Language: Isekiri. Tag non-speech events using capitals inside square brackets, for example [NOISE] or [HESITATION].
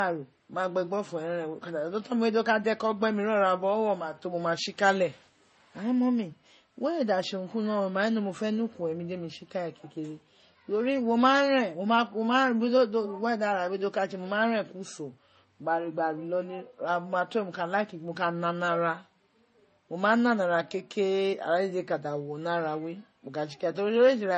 maare main gbegbe ofo eren di oton mi we do ko gbe mi ira bobo owowo na to amomai tsikale ain mumy we da tse uru ri ki uran ni owuro we [NOISE] mai no mo fe ne ukuemin deno da tsilale kukere to ri mo ma ren [NOISE] wo ma [HESITATION] kekere mo ma re kuri uso gba re dadi [NOISE] ira bobo mo ma like mo ka nana ara mo ma nana ara kekere ara we dede kada wo ni ara we mo ka kule [NOISE] teri ee tse ira